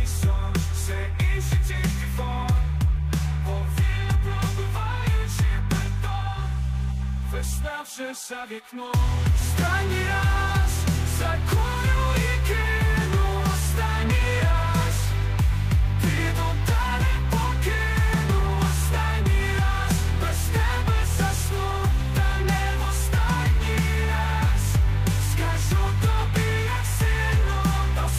сон, все інше тільки фон, повільно пробиваючи бетон. Весна вже за вікном. Останній раз за